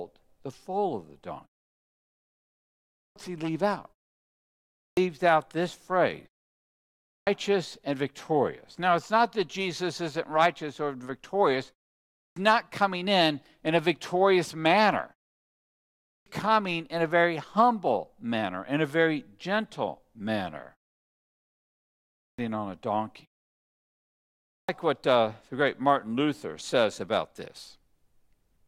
the foal of the donkey. So, what's he leave out? He leaves out this phrase righteous and victorious. Now, it's not that Jesus isn't righteous or victorious, not coming in in a victorious manner. coming in a very humble manner, in a very gentle manner, riding on a donkey. like what uh, the great Martin Luther says about this.